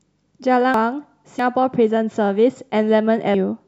Jalan Kuang Singapore Prison Service and Lemon Avenue